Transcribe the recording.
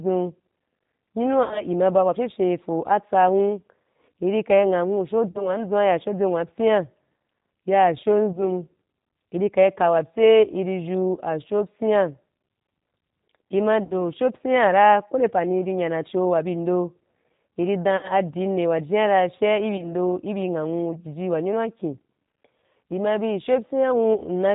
nyumua i ma ba abu wa fyenfyen ma fo atsa hun i ka ri ngham wu ya ashow adzun ya ashe dzurwa abyaa ya ashow adzun i ka i ka wa pye i ri zuu ashow abyaa i ma do ashow pyia ra ko we nde pani i nya nacho wa bi ndo i di dam adi ni wa jia ra fya i bi ndo i bi nghonwu jiji wa nyunu wa kin i ma bu ashow byaan hun nna